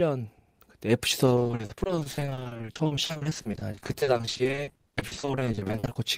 그때 FC 서울에서 프로 선수 생활을 처음 시작을 했습니다. 그때 당시에 FC 서울에 이제 멘탈 코치가